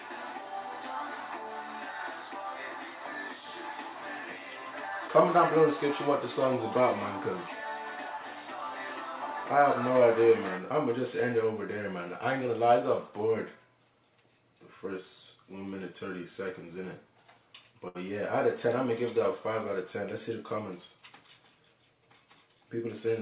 Comment down below in the description what the song's about, man, because I have no idea, man. I'm going to just end it over there, man. I ain't going to lie, I got bored the first 1 minute 30 seconds in it. But yeah, out of 10, I'm going to give that 5 out of 10. Let's see the comments. People are saying